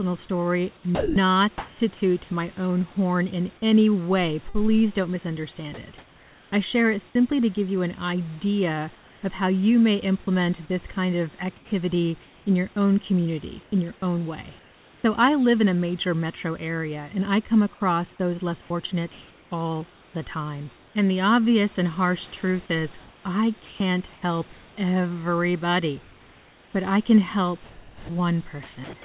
story not to toot my own horn in any way. Please don't misunderstand it. I share it simply to give you an idea of how you may implement this kind of activity in your own community, in your own way. So, I live in a major metro area and I come across those less fortunate all the time. And the obvious and harsh truth is, I can't help everybody, but I can help one person.